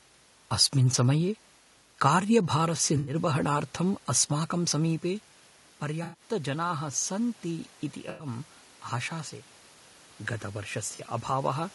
अस्मिन् समये कार्यभारस्य निर्वहणार्थं अस्माकं समीपे पर्याप्तजनाः सन्ति इति अहम् आशासे। गतवर्षस्य अभावः